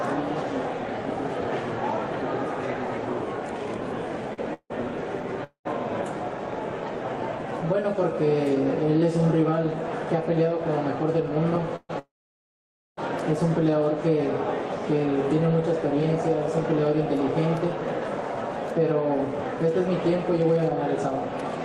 Bueno, porque él es un rival que ha peleado con lo mejor del mundo, es un peleador que, que tiene mucha experiencia, es un peleador inteligente, pero este es mi tiempo y yo voy a ganar el sábado.